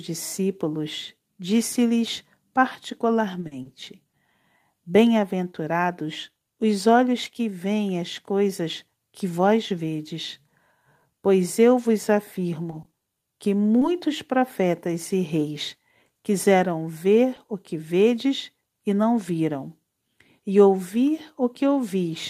discípulos, disse-lhes particularmente: Bem-aventurados os olhos que veem as coisas que vós vedes, pois eu vos afirmo que muitos profetas e reis quiseram ver o que vedes e não viram, e ouvir o que ouvis